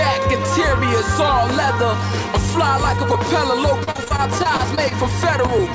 back interior's all leather. I fly like a propeller, low profile ties made for federal.